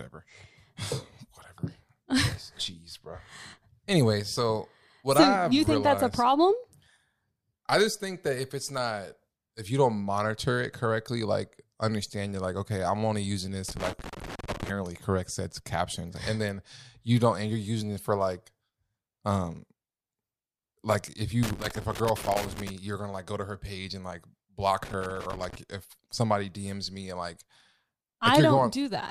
whatever, whatever. Jeez, bro. Anyway, so what so i you think that's a problem? I just think that if it's not, if you don't monitor it correctly, like understand you're like, okay, I'm only using this to like apparently correct sets captions, and then you don't, and you're using it for like, um, like if you like if a girl follows me, you're gonna like go to her page and like block her, or like if somebody DMs me and like. like I don't going, do that.